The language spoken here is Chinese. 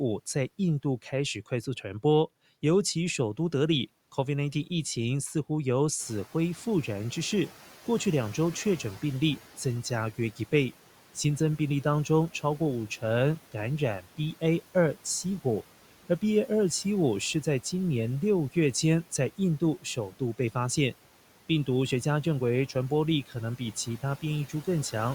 在印度开始快速传播，尤其首都德里，COVID-19 疫情似乎有死灰复燃之势。过去两周确诊病例增加约一倍，新增病例当中超过五成感染 BA.275，而 BA.275 是在今年六月间在印度首度被发现。病毒学家认为，传播力可能比其他变异株更强，